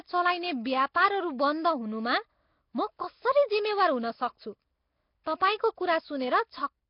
चलाइने व्यापारहरू बन्द हुनुमा म कसरी जिम्मेवार हुन सक्छु? तपाईँको कुरा सुनेर छक्क